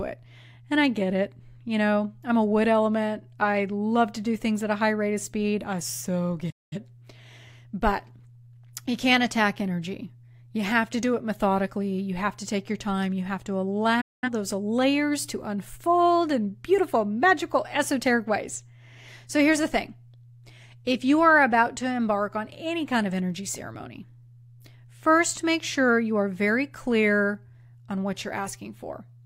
it. And I get it. You know, I'm a wood element. I love to do things at a high rate of speed. I so get it. But you can't attack energy. You have to do it methodically. You have to take your time. You have to allow those layers to unfold in beautiful, magical, esoteric ways. So here's the thing if you are about to embark on any kind of energy ceremony, first make sure you are very clear on what you're asking for,